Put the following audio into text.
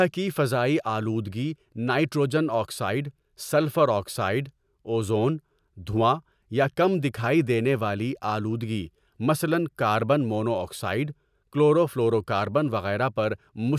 کی فضائی آلودگی nitrogen oxide, sulphur oxide, ozone, دھواں یا کم دکھائی دینے والی آلودگی مثلا carbon monoxide, chlorofluorocarbon وغیرہ پر